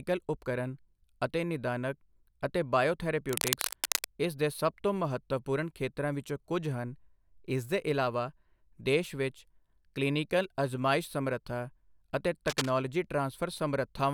ਉਪਕਰਨ ਅਤੇ ਨਿਦਾਨਕ ਅਤੇ ਬਾਇਓਥੈਰੇਪਿਊਟਿਕਸ ਇਸ ਦੇ ਸਭ ਤੋਂ ਮਹੱਤਵਪੂਰਨ ਖੇਤਰਾਂ ਵਿੱਚੋਂ ਕੁਝ ਹਨ, ਇਸਦੇ ਇਲਾਵਾ ਦੇਸ਼ ਵਿੱਚ ਕਲੀਨਿਕਲ ਅਜ਼ਮਾਇਸ਼ ਸਮਰੱਥਾ ਅਤੇ ਤਕਨਾਲੋਜੀ ਟਰਾਂਸਫਰ ਸਮਰੱਥਾਵਾਂ